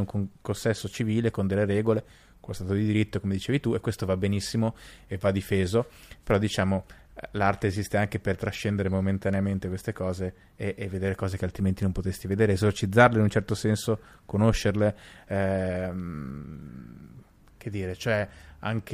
un con- consesso civile con delle regole, con lo Stato di diritto, come dicevi tu, e questo va benissimo e va difeso, però diciamo l'arte esiste anche per trascendere momentaneamente queste cose e, e vedere cose che altrimenti non potresti vedere, esorcizzarle in un certo senso, conoscerle, ehm, che dire, cioè anche...